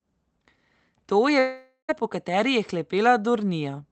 To je po kateri je hlepela Dornija.